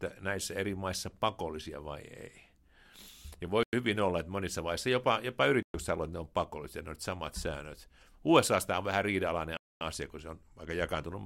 näissä eri maissa pakollisia vai ei. Ja voi hyvin olla, että monissa vaiheissa jopa, jopa yritykset haluaa, että ne on pakollisia, ne on samat säännöt. USAsta on vähän riidalainen asia, kun se on aika jakaantunut